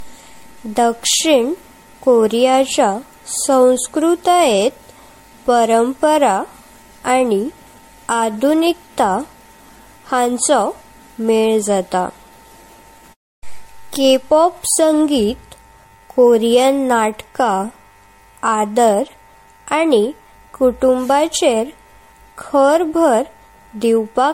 दक्षिण कोरिया'चा संस्कृताय़ेत परंपरा आनी आधुनिकता हांचो मेल जाता। के-पॉप संगीत, कोरियन नाटक, आदर, आनी कुटुंबाचेर खार भार